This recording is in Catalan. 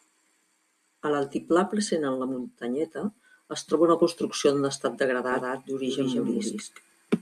A l'altiplà present en la muntanyeta, es troba una construcció en estat degradat d'origen morisc.